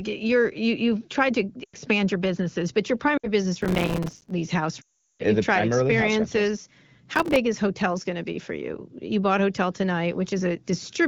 You're you you've tried to expand your businesses, but your primary business remains these house but you've tried experiences. How big is hotels going to be for you? You bought Hotel Tonight, which is a distributor